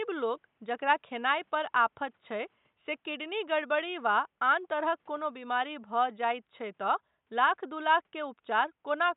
गरीबलोक जकरा खयनाय पर आफत छै से किडनी गड़बड़ी वा आन तरहक कोनो बीमारी भऽ जाइत छै तँ लाख दू लाख के उपचार कोना